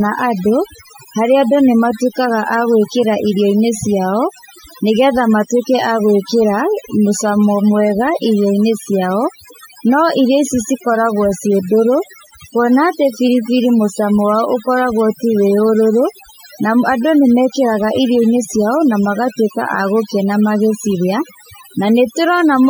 andũ. Harĩa andũ nĩ matuĩkaga nĩ magũikĩra irio-inĩ ciao, nĩ getha matuĩke agũĩkĩra mũcamo mwega irioinĩ ciao no irio ici cikoragwo cira ndũrũ, kuona atĩ biribiri mũcamo wao ũkoragwo tu wĩ ũrũrũ na andũ nĩ mekĩraga irioinĩ ciao na magatuĩka agũkena magĩcirĩa. Na nĩ tũrona